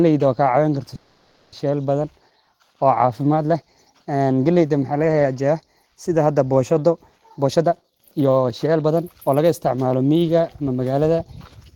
hatan jawano